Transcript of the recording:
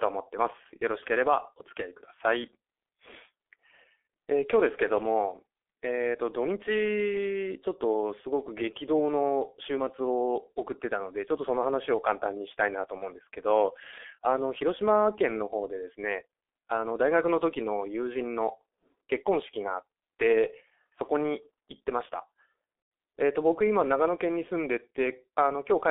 と思ってます。よろしければお付き合いください。えー、今日ですけども、えっ、ー、と、土日、ちょっとすごく激動の週末を送ってたので、ちょっとその話を簡単にしたいなと思うんですけど、あの、広島県の方でですね、あの、大学の時の友人の結婚式があ、そこに行ってました。えっ、ー、と、僕今長野県に住んでて、あの、今日